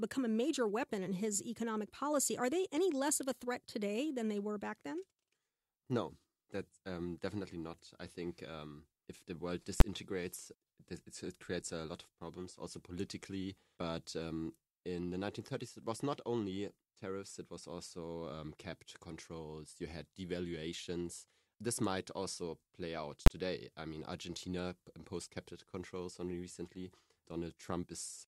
become a major weapon in his economic policy are they any less of a threat today than they were back then? No, that's um, definitely not. I think um, if the world disintegrates, it creates a lot of problems, also politically. But um, in the 1930s, it was not only tariffs, it was also um, capped controls, you had devaluations. This might also play out today. I mean, Argentina imposed capped controls only recently. Donald Trump is